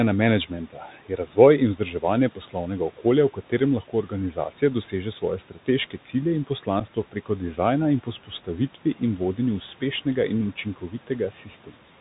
menedžmenta je razvoj in vzdrževanje poslovnega okolja, v katerem lahko organizacija doseže svoje strateške cilje in poslanstvo preko dizajna in po vzpostavitvi in vodenju uspešnega in učinkovitega sistema.